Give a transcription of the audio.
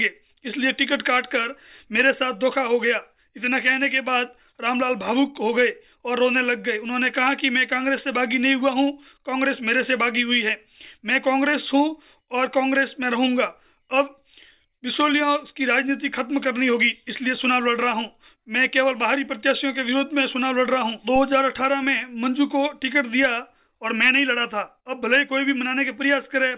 इसलिए टिकट काट कर मेरे साथ धोखा हो गया इतना कहने के बाद रामलाल भावुक हो गए और रोने लग गए उन्होंने कहा कि मैं कांग्रेस से बागी नहीं हुआ हूँ कांग्रेस मेरे से बागी हुई है मैं कांग्रेस हूँ और कांग्रेस में रहूँगा अब बिसोलिया की राजनीति खत्म करनी होगी इसलिए चुनाव लड़ रहा हूं मैं केवल बाहरी प्रत्याशियों के विरोध में चुनाव लड़ रहा हूं 2018 में मंजू को टिकट दिया और मैं नहीं लड़ा था अब भले ही कोई भी मनाने के प्रयास करे